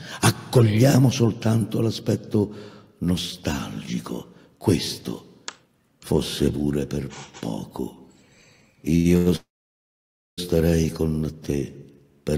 accogliamo soltanto l'aspetto nostalgico, questo fosse pure per poco. Io starei con te per